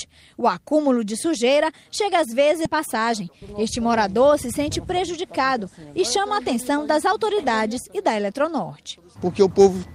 O acúmulo de sujeira chega às vezes passagem. Este morador se sente prejudicado e chama a atenção das autoridades e da Eletronorte. Porque o povo